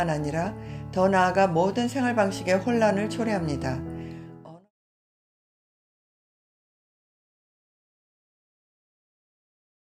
아니라 더 나아가 모든 생활 방식의 혼란을 초래합니다. 언어의 혼잡은 즉시 바벨탑 공사의 중단을 가져왔습니다. 이것이 주는